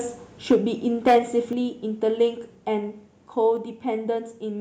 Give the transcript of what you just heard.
should be intensively interlink and codependent in